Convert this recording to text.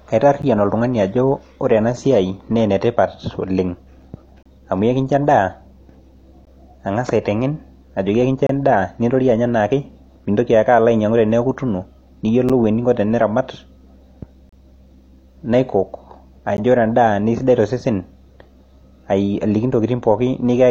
kaitaarian oltung'ani ajo ore ena siai naa ena maana oleng' amu ekicho edaa ang'as aiteng'en edaa nintorioi anya enaake mintoki alo anyiang'u teneeku ituuno, naikok ajo ore edaa naa kisidai tosesen aliki intokitin pooki nikiyaki